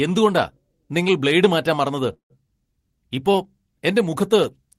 എന്തുകൊണ്ടാ നിങ്ങൾ ബ്ലേഡ് മാറ്റാൻ മറന്നത്? ഇപ്പോ എന്റെ മുഖത്ത്